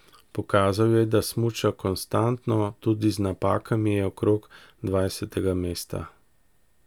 Pokazal je, da smuča konstantno, tudi z napakami je okrog dvajsetega mesta.